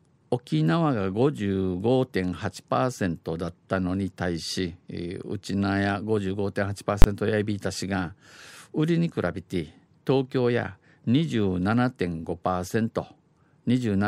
沖縄が55.8%だったのに対しうちなや55.8%やいびいたしが売りに比べて東京や27.5%